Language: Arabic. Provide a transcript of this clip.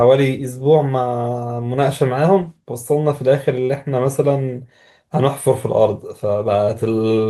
حوالي أسبوع مع مناقشة معاهم وصلنا في الآخر اللي إحنا مثلا هنحفر في الأرض فبقت